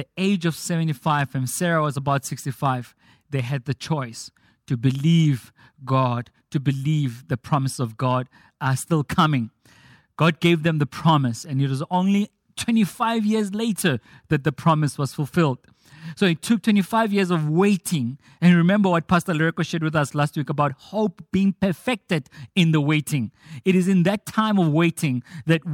the age of 75 and Sarah was about 65, they had the choice to believe God, to believe the promise of God are still coming. God gave them the promise, and it was only 25 years later that the promise was fulfilled. So it took 25 years of waiting. And remember what Pastor Lyrico shared with us last week about hope being perfected in the waiting. It is in that time of waiting that